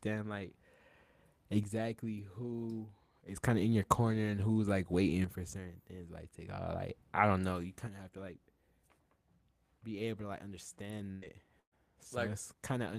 understand like exactly who is kind of in your corner and who's like waiting for certain things like take uh, Like I don't know. You kind of have to like be able to like understand that. So like, it's kind of under